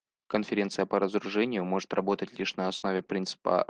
Конференция по разоружению может работать лишь на основе принципа